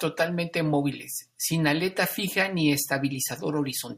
totalmente móviles, sin aleta fija ni estabilizador horizontal.